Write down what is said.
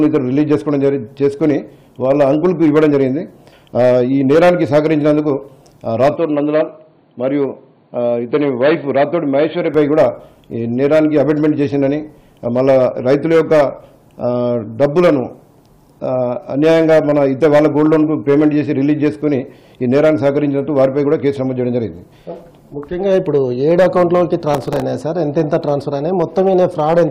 ఇద్దరు రిలీజ్ చేసుకోవడం జరి చేసుకుని వాళ్ళ అంకులకు ఇవ్వడం జరిగింది ఈ నేరానికి సహకరించినందుకు రాథోడ్ నందలాల్ మరియు ఇతని వైఫ్ రాథోడ్ మహేశ్వరిపై కూడా ఈ నేరానికి అపాయింట్మెంట్ చేసిందని మళ్ళా రైతుల యొక్క డబ్బులను అన్యాయంగా మన ఇద్దరు వాళ్ళ గోల్డ్ లోన్ పేమెంట్ చేసి రిలీజ్ చేసుకుని ఈ నేరాన్ని సహకరించినట్టు వారిపై కూడా కేసు నమోదు చేయడం జరిగింది ముఖ్యంగా ఇప్పుడు ఏడు అకౌంట్లోకి ట్రాన్స్ఫర్ అయినాయి సార్ ఎంతెంత ట్రాన్స్ఫర్ అయినాయి మొత్తం ఈయన ఫ్రాడ్ ఎంత